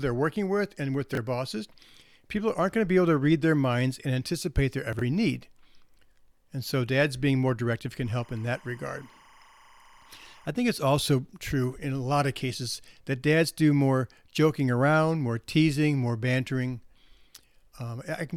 they're working with and with their bosses, people aren't going to be able to read their minds and anticipate their every need. And so, dads being more directive can help in that regard. I think it's also true in a lot of cases that dads do more joking around, more teasing, more bantering. Um, I can